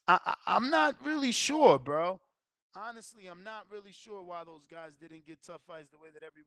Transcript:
I, am not really sure, bro. Honestly, I'm not really sure why those guys didn't get tough fights the way that everyone